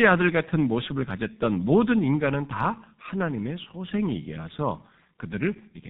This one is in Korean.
아들 같은 모습을 가졌던 모든 인간은 다 하나님의 소생이어서 그들을 이게